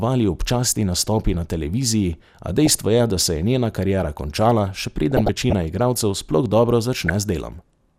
občasni nastopi na televiziji, a dejstvo je, da se je njena kariera končala, še preden večina igralcev sploh dobro začne z delom.